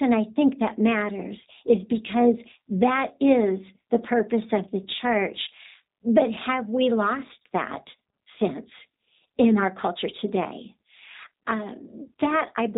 I think that matters is because that is the purpose of the church. But have we lost that sense in our culture today? Uh, that I